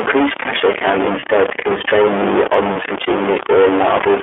Increased pressure can, instead, constrain the ontogenic or larval